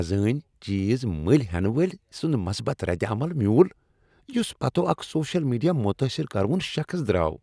ازٲنۍ چیز مٔلۍ ہینہٕ وٲلۍ سُند مُثبت ردِ عمل میوٗل یُس پتو اكھ سوشل میڈیا متاثر کروُن شخص درٛاو ۔